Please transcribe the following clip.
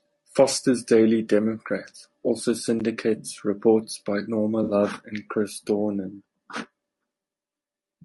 "Foster's Daily Democrat" also syndicates reports by Norma Love and Chris Dornin.